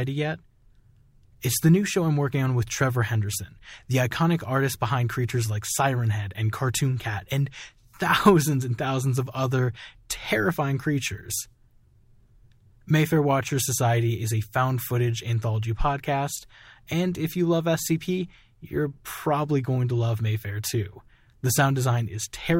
yet? It's the new show I'm working on with Trevor Henderson, the iconic artist behind creatures like Siren Head and Cartoon Cat, and thousands and thousands of other terrifying creatures. Mayfair Watcher Society is a found footage anthology podcast, and if you love SCP, you're probably going to love Mayfair too. The sound design is